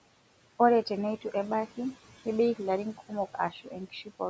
Ore teneitu ebaki, kebik larin kumok aashu enkishui